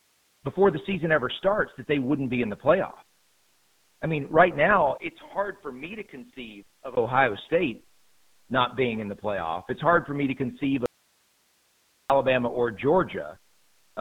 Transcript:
before the season ever starts that they wouldn't be in the playoff. I mean, right now, it's hard for me to conceive of Ohio State not being in the playoff. It's hard for me to conceive Alabama or Georgia